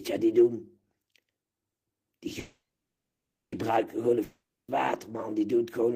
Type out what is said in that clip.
je, die doen die gebruiken gewoon een water, man. Die doet gewoon,